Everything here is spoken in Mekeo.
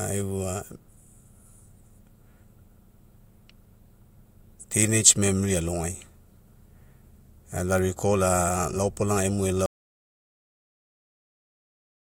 teenage memory alogai, ala recall laopolaga emue elao